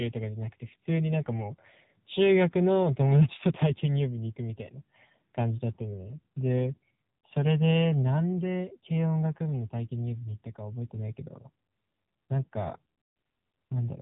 るとかじゃなくて、普通になんかもう、中学の友達と体験入部に行くみたいな感じだったのね。で、それで、なんで軽音楽部の体験入部に行ったか覚えてないけど、なんか、なんだ